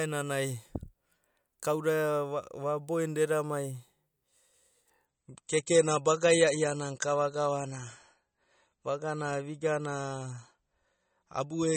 a’aenanai keke na baga iaia nana ka vaga vana, vigana abuege